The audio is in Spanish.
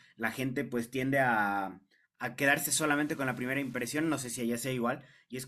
la gente pues tiende a, a quedarse solamente con la primera impresión, no sé si allá sea igual, y es